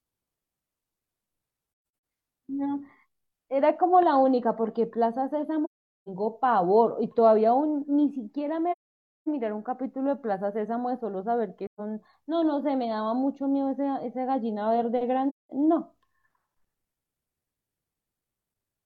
Era como la única, porque Plaza Sésamo tengo pavor y todavía aún ni siquiera me mirar un capítulo de Plaza Sésamo de solo saber que son, no, no sé, me daba mucho miedo ese, ese gallina verde grande, no,